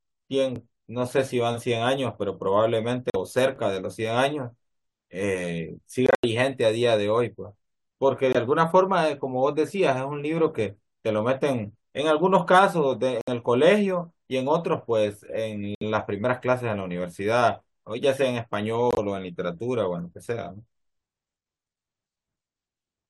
100, no sé si van 100 años, pero probablemente o cerca de los 100 años, eh, siga vigente a día de hoy, pues. Porque de alguna forma, eh, como vos decías, es un libro que te lo meten en algunos casos de- el colegio y en otros, pues, en las primeras clases en la universidad, o ya sea en español o en literatura o en lo que sea,